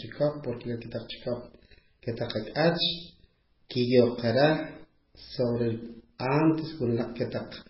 chikop porque la kotaq chikop kotaq ak'ach kiyooq ra sobre antes wila naq kotaq